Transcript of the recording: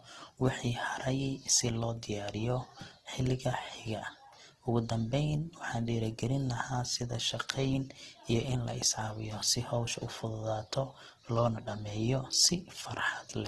wixii haray si loo diyaariyo xilliga xiga. Ugu dambayn, waxaan dhiirigelin lahaa wada shaqayn iyo in la is caawiyo si hawshu u fududaato loona dhammeeyo si farxad